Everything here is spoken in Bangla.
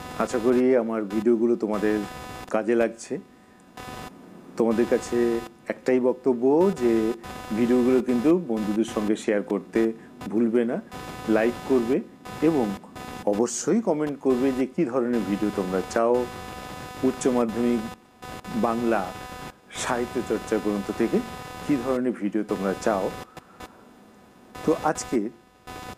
আশা করি আমার ভিডিওগুলো তোমাদের কাজে লাগছে তোমাদের কাছে একটাই বক্তব্য যে ভিডিওগুলো কিন্তু বন্ধুদের সঙ্গে শেয়ার করতে ভুলবে না লাইক করবে এবং অবশ্যই কমেন্ট করবে যে কি ধরনের ভিডিও তোমরা চাও উচ্চ মাধ্যমিক বাংলা সাহিত্য চর্চা গ্রন্থ থেকে কি ধরনের ভিডিও তোমরা চাও তো আজকে